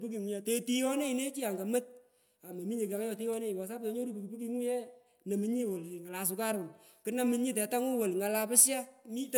puki puki tighonenyi ne chi anga mot amominye kugh anga nyotighonenyi kwa sapu tonyurunyi puki puki nyu ye nomunyi wolu ngala sukarun kunamunyi tetangu wolu ngala pusha to